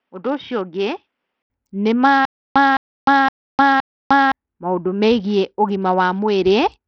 ũndũ ũcio ũngĩ nĩmakoragwo maũndũ megiĩ ũgima wa mwĩrĩ